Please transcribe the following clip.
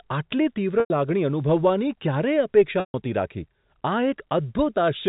આટલી તીવ્ર લાગણી અનુભવવાની ક્યારેય અપેક્ષા નહોતી રાખી. આ એક અદ્ભુત આશ્ચર્ય